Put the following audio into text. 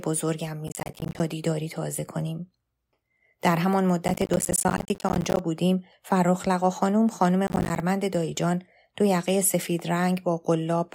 بزرگم میزدیم تا دیداری تازه کنیم. در همان مدت دو سه ساعتی که آنجا بودیم فرخ لقا خانم خانم هنرمند دایی جان دو یقه سفید رنگ با قلاب